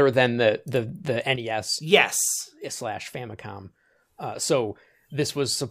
than the the the NES. Yes, slash Famicom. Uh, so this was